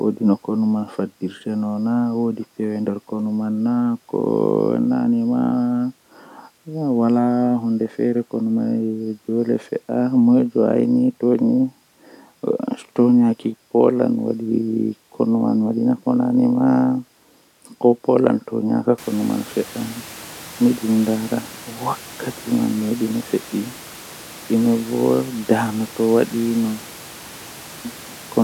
do nawdum